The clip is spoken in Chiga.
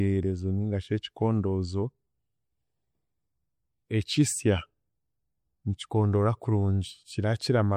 ebyeyerezo ningashi ekikondoozo ekisya nikikondoora kurungi kira kiramaraho